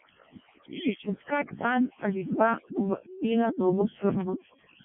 Že čez kak dan ali dva bova imela novo srno.